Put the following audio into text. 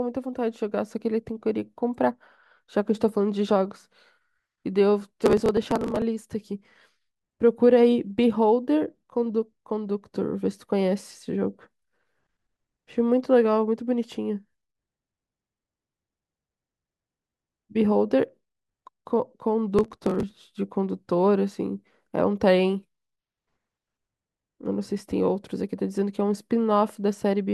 muita vontade de jogar, só que ele tem que eu iria comprar, já que a gente tá falando de jogos. E daí eu talvez eu vou deixar numa lista aqui. Procura aí Beholder Condu Conductor, vê se tu conhece esse jogo. Achei muito legal, muito bonitinho. Beholder Co- Conductor, de condutor, assim. É um trem. Eu não sei se tem outros aqui, tá dizendo que é um spin-off da série